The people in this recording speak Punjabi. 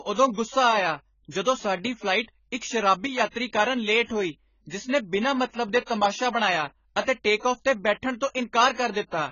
ਉਦੋਂ ਗੁੱਸਾ ਆਇਆ ਜਦੋਂ ਸਾਡੀ ਫਲਾਈਟ ਇੱਕ ਸ਼ਰਾਬੀ ਯਾਤਰੀ ਕਾਰਨ ਲੇਟ ਹੋਈ ਜਿਸਨੇ ਬਿਨਾਂ ਮਤਲਬ ਦੇ ਤਮਾਸ਼ਾ ਬਣਾਇਆ ਅਤੇ ਟੇਕਆਫ ਤੇ ਬੈਠਣ ਤੋਂ ਇਨਕਾਰ ਕਰ ਦਿੱਤਾ।